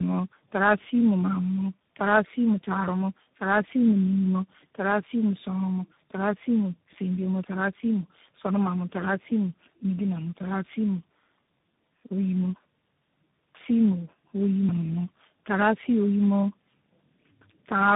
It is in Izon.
mon tara si mon mamomon tara si mon tarumon tara si mon neinmo tara si mon sun ron mon tara si mon soridiomon tara si mon suno mamon tar si mon nigine mon tara asi ogumon tara si oyi mon tarou